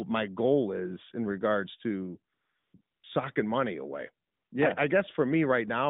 my goal is in regards to socking money away. Yeah, I, I guess for me right now,